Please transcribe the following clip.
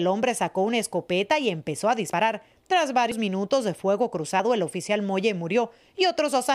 el hombre sacó una escopeta y empezó a disparar. Tras varios minutos de fuego cruzado, el oficial Molle murió y otros dos